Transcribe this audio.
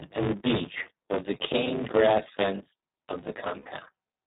and the beach was the cane-grass fence of the compound.